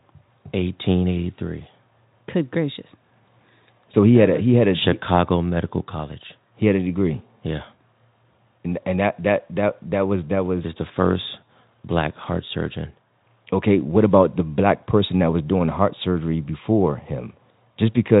1883. Good gracious. So he had a he had a Chicago Medical College. He had a degree. Yeah. And and that that that that was that was is the first black heart surgeon. Okay, what about the black person that was doing heart surgery before him? Just because